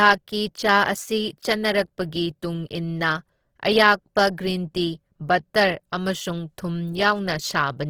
ꯂꯗꯥꯈꯀꯤ ꯆꯥ ꯑꯁꯤ ꯆꯠꯅꯔꯛꯄꯒꯤ ꯇꯨꯡ ꯏꯟꯅ ꯑꯌꯥꯛꯄ ꯒ꯭ꯔꯤꯟ ꯇꯤ, ꯕꯠꯇꯔ ꯑꯃꯁꯨꯡ ꯊꯨꯝ ꯌꯥꯎꯅ ꯁꯥꯕꯅꯤ꯫